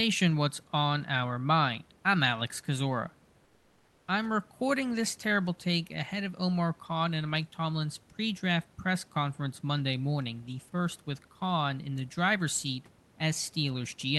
Nation what's on our mind. I'm Alex Kozora. I'm recording this terrible take ahead of Omar Khan and Mike Tomlin's pre draft press conference Monday morning, the first with Khan in the driver's seat as Steelers